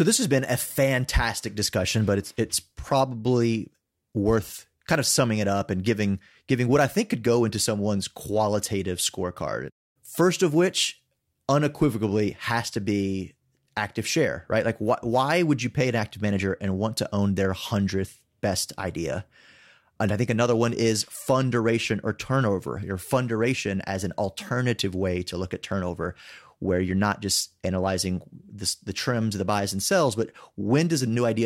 this has been a fantastic discussion, but it's it's probably worth kind of summing it up and giving giving what I think could go into someone's qualitative scorecard. First of which unequivocally has to be active share, right? Like wh- why would you pay an active manager and want to own their 100th best idea? And I think another one is fund duration or turnover, your fund duration as an alternative way to look at turnover, where you're not just analyzing this, the trims, the buys and sells, but when does a new idea